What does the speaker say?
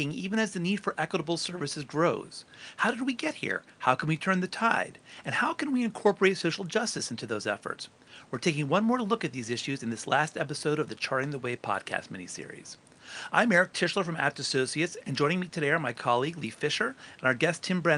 even as the need for equitable services grows. How did we get here? How can we turn the tide? And how can we incorporate social justice into those efforts? We're taking one more look at these issues in this last episode of the Charting the Way podcast miniseries. I'm Eric Tischler from Abt Associates, and joining me today are my colleague Lee Fisher and our guest Tim Brennan,